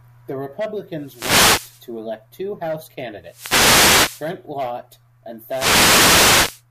The Republicans worked to elect two House candidates, Trent Lott and Thad Cochran.